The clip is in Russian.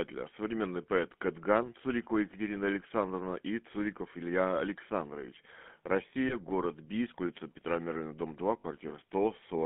современный поэт Кэтган, Цурикова Екатерина Александровна и Цуриков Илья Александрович. Россия, город Бийск, улица Петра Мерлина, дом 2, квартира